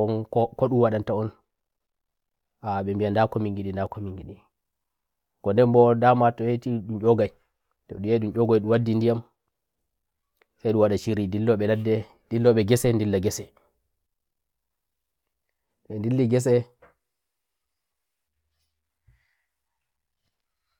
won ko ndum wadan ta ona'a mbe ngi'a ndakomi ngidi nda komin ngidikoden mbo dama to weti ndun o'gaito ndun yahi ndun o'goyi ndun waddi ndiyamsai ndun wada shiri ndillobe laddendillobe gese ndilla geseto mbe ndilli gese